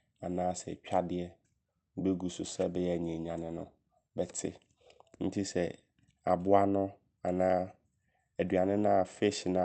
anaa sɛ twadeɛ bɛgu so. Sɛ ɛbɛyɛ a nyanenyane no bɛte. Nti sɛ aboa no anaa aduane na fish na